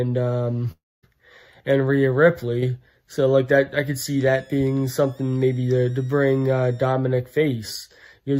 and um, and Rhea Ripley. So like that, I could see that being something maybe to, to bring uh, Dominic face because